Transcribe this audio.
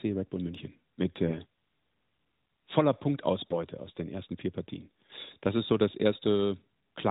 Red Bull München mit äh, voller Punktausbeute aus den ersten vier Partien. Das ist so das erste